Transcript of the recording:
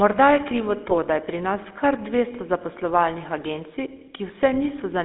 Morda je krivo to, da je pri nas kar dvesto zaposlovalnih agencij, ki vse niso